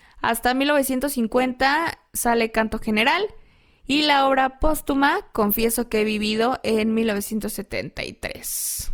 hasta 1950 sale Canto General y la obra póstuma Confieso que he vivido en 1973.